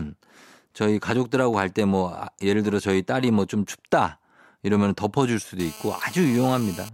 저희 가족들하고 갈 때뭐 아, 예를 들어 저희 딸이 뭐 좀 춥다 이러면 덮어줄 수도 있고 아주 유용합니다.